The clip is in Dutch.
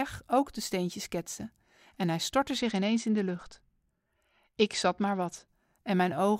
weg ook de steentjes ketsen en hij stortte zich ineens in de lucht. Ik zat maar wat en mijn ogen